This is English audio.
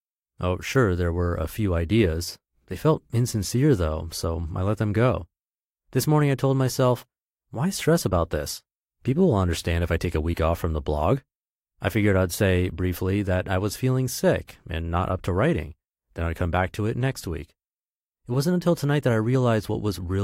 Oh, sure, there were a few ideas. They felt insincere, though, so I let them go. This morning I told myself, why stress about this? People will understand if I take a week off from the blog. I figured I'd say briefly that I was feeling sick and not up to writing. Then I'd come back to it next week. It wasn't until tonight that I realized what was really